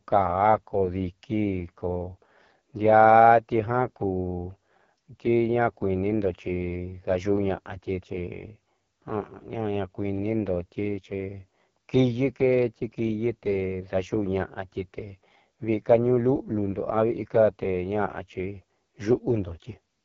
kaa koó diki koo ndiaati jiaa ku kuinindo xi daayuuna'ati xi ñaa a kuinindo ti xi kiiyi keeti kiiyi te daayuuña'ati te viika nuu lu'uliundo a viika te ña'axi yuundoti.